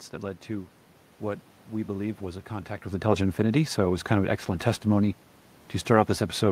that led to what we believe was a contact with intelligent infinity. So it was kind of an excellent testimony to start off this episode